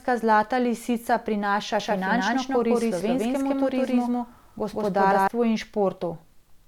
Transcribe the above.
Zlata lisica prinaša finančno korist slovenskemu turizmu, gospodarstvu in športu.